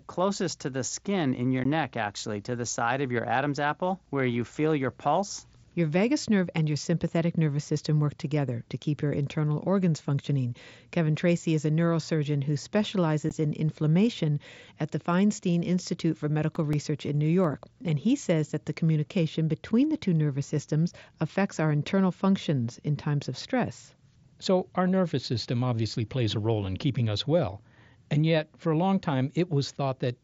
closest to the skin in your neck, actually, to the side of your Adam's apple, where you feel your pulse. Your vagus nerve and your sympathetic nervous system work together to keep your internal organs functioning. Kevin Tracey is a neurosurgeon who specializes in inflammation at the Feinstein Institute for Medical Research in New York, and he says that the communication between the two nervous systems affects our internal functions in times of stress. So, our nervous system obviously plays a role in keeping us well. And yet, for a long time, it was thought that